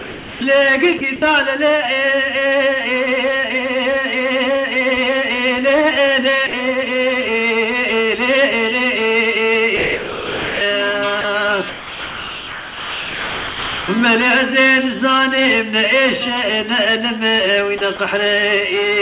القتال لا من عزيم زاني من عيش نقحري